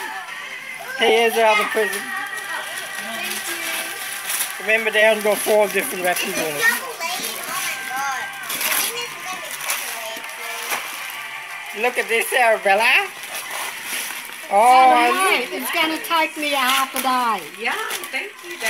He is out of prison. Remember, they only got four different weapons on it. Look at this, Arabella. Oh, I right. It's going to take me a half a day. Yeah, thank you,